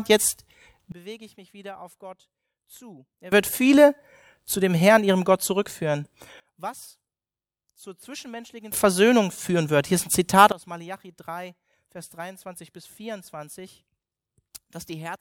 jetzt bewege ich mich wieder auf Gott zu. Er wird viele zu dem Herrn, ihrem Gott, zurückführen. Was zur zwischenmenschlichen Versöhnung führen wird. Hier ist ein Zitat aus Malachi 3, Vers 23 bis 24, dass die Herzen